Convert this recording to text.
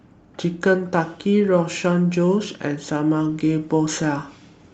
Chicken Tikka Rogan Josh and Samgeyopsal